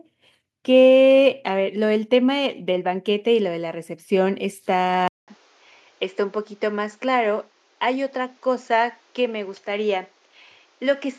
que, a ver, lo del tema de- del banquete y lo de la recepción está... está un poquito más claro. Hay otra cosa que me gustaría. Lo que